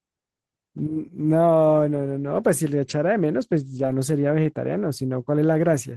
N- No, no, no, no, pues si le echara de menos, pues ya no sería vegetariano, sino cuál es la gracia.